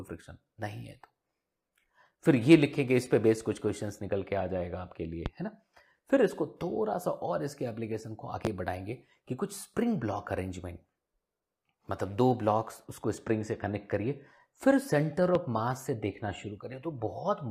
friction नहीं है तो फिर ये लिखेंगे इस पे बेस कुछ क्वेश्चन निकल के आ जाएगा आपके लिए है ना फिर इसको थोड़ा सा और इसके एप्लीकेशन को आगे बढ़ाएंगे कि कुछ स्प्रिंग ब्लॉक अरेंजमेंट मतलब दो ब्लॉक्स उसको स्प्रिंग से कनेक्ट करिए फिर सेंटर ऑफ मास से देखना शुरू करिए तो बहुत